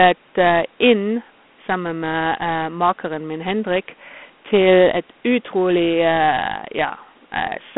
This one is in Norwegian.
inn, sammen med makkeren min Hendrik, til et utrolig, ja,